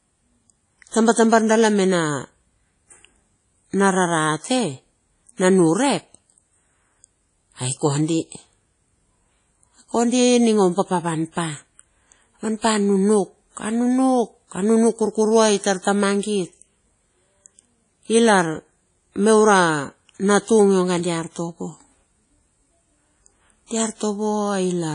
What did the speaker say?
taba tabar dala mena rarte na niurek ai kondi, kondi oning oun bap a van pa anunuk, anunuk kurkuruai tar ta magit ilar me ura natung iong dia artovo.